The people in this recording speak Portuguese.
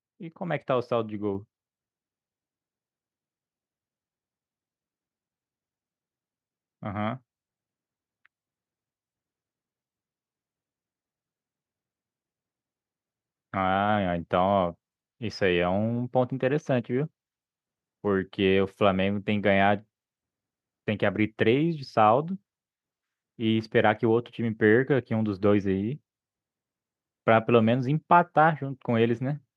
E como é que tá o saldo de gol? Aham. Ah, é, então, ó, isso aí é um ponto interessante, viu? Porque o Flamengo tem que ganhar, tem que abrir três de saldo e esperar que o outro time perca, que um dos dois aí, pra pelo menos empatar junto com eles, né?